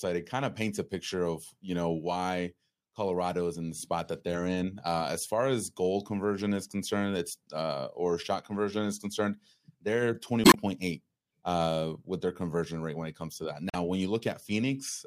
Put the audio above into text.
it kind of paints a picture of you know why Colorado is in the spot that they're in. Uh, as far as goal conversion is concerned, it's uh, or shot conversion is concerned, they're 21.8 uh, with their conversion rate when it comes to that. Now, when you look at Phoenix,